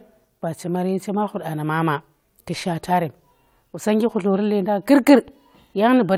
ba chema yir chema khut anna mama ku shata rem qusongnggi khutlori lenda gurgur yang nu